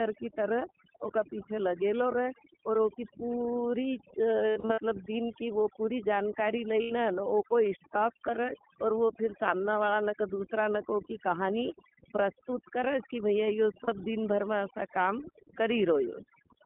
की तरह उका पीछे लगेलो रज। और उकी पूरी, मतलब दिन की वो पूरी जानकारी लई ना और वो कोई स्टॉप करज। और वो फिर सामना वाला नक, दूसरा नक उकी कहानी प्रस्तूत करज। कि भैया यो सब दिन भर में असा काम करी रोयोज।